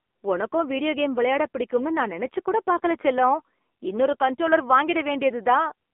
உனக்கும் video game விளையாடப் பிடிக்கும்னு நான் நெனச்சு கூடப் பார்க்கல, செல்லம். இன்னொரு கன்ட்ரோலர் வாங்கிட வேண்டியது தான்!